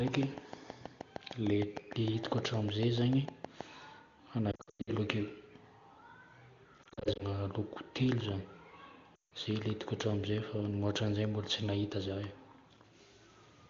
ndraiky, ilay, ilay hitako hatramin'izay zagny, anakitelo akeo. Karazagna loko telo zagny. Zay ilay hitako hatramin'izay fa ny mihoatran'izay mbola tsy nahita za e.